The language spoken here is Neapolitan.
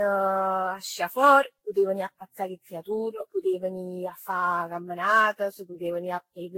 ascì for, putevn ji a pazzià cu 'e creatur, putevn ji 'a fa 'na camminat, s' putevano ji a piglià